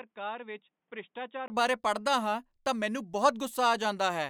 ਸਰਕਾਰ ਵਿੱਚ ਭ੍ਰਿਸ਼ਟਾਚਾਰ ਬਾਰੇ ਪੜ੍ਹਦਾ ਹਾਂ ਤਾਂ ਮੈਨੂੰ ਬਹੁਤ ਗੁੱਸਾ ਆ ਜਾਂਦਾ ਹੈ।